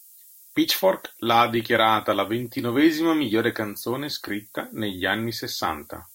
Pitchfork la ha dichiarata la ventinovesima miglior canzone scritta negli anni sessanta.